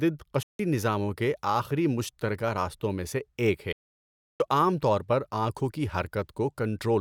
قشری نظاموں کے آخری مشترکہ راستوں میں سے ایک ہے عام طور پر آنکھوں کی حرکت کو کنٹرول